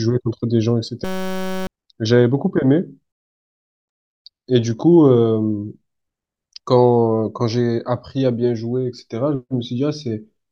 jouais contre des gens, etc. J'avais beaucoup aimé et du coup, euh, quand, quand j'ai appris à bien jouer, etc., je me suis dit, ah, c'est,